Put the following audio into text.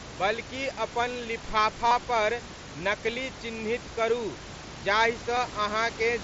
बल्कि अपन लिफाफापर 'नकली ' चिन्हित करू जाहिसँ अहाँके